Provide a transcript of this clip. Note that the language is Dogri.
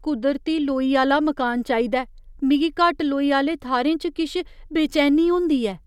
कुदरती लोई आह्‌ला मकान चाहिदा ऐ, मिगी घट्ट लोई आह्‌ले थाह्‌रें च किश बेचैनी होंदी ऐ।"